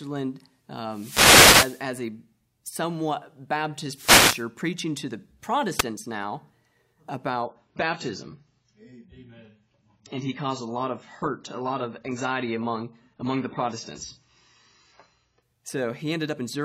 Switzerland um, as as a somewhat Baptist preacher, preaching to the Protestants now about baptism. Amen. And he caused a lot of hurt, a lot of anxiety among, among the Protestants. So he ended up in